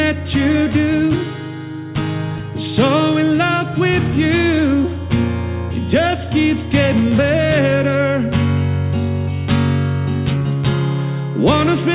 that you do, so in love with you, it just keeps getting better. Wanna spend